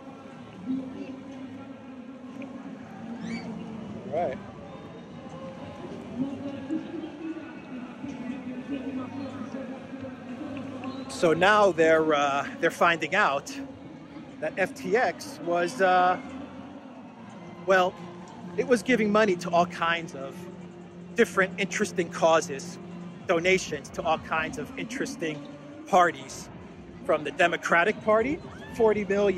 Right. So now they're uh, they're finding out that FTX was, uh, well, it was giving money to all kinds of different interesting causes, donations to all kinds of interesting parties, from the Democratic Party, 40 million